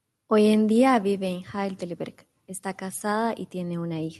Hoy en día vive en Heidelberg, está casada y tiene una hija.